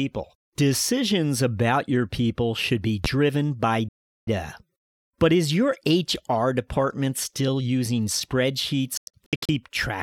People. Decisions about your people should be driven by data. But is your HR department still using spreadsheets to keep track